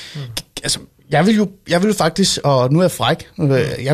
Mm. Altså, jeg vil jo jeg vil faktisk, og nu er jeg fræk, øh, mm. jeg